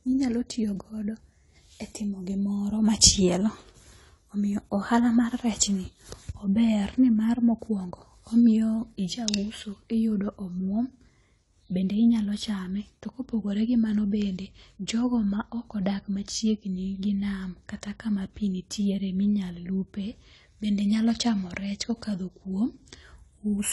inyalo tiyogo e timo gimoro machielo. Omiyo ohala mar rech ni ober ni mar mokuongo omiyo ija uso iyudo omuom bende inyalo chame. To kopogore gi mano bende jogo ma ok odak machiegni gi nam kata kama pi nitiere minyal lupe bende nyalo chamo rech kokadho kuom uso